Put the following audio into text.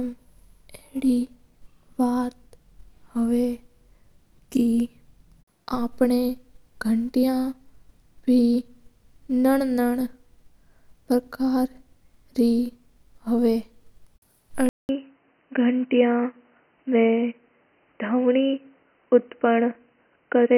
एचकेएम ओआन गटया नान पार्कर होवा एना गंटेया मा धवनी उत्पाद